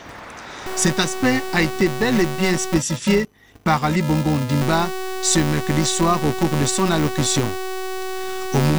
Cet aspect a été bel et bien spécifié par Ali Bongo Ndimba ce mercredi soir au cours de son allocution. Au moment